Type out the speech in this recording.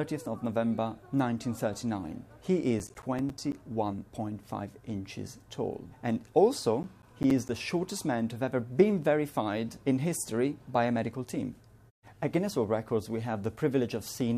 30th of November 1939. He is 21.5 inches tall and also he is the shortest man to have ever been verified in history by a medical team. At Guinness World Records, we have the privilege of seeing